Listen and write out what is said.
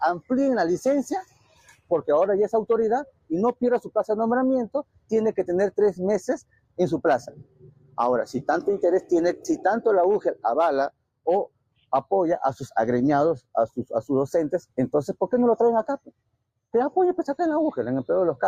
amplíen la licencia, porque ahora ya es autoridad y no pierda su plaza de nombramiento, tiene que tener tres meses en su plaza. Ahora, si tanto interés tiene, si tanto la UGEL avala o apoya a sus agremiados, a sus, docentes, entonces ¿por qué no lo traen acá? Que apoye pues acá en la UGEL, en el peor de los